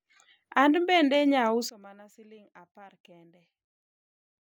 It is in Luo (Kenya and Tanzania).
an bende nyauso mana siling' apar kende